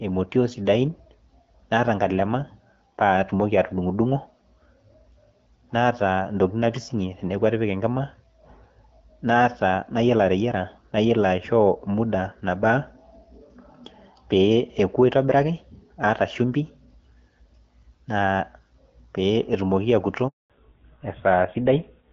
motiok sidain naata, nkalema. paa ketumoki atdudungu dungo. naata ntokitin napisingie teneeku atipika enkima. naata. nayiolo ateyiera. nayiolo aishoo muda nabaa. pee eku aitobiraki. aata shumpi pee, etumoki aakutp esaa sidai.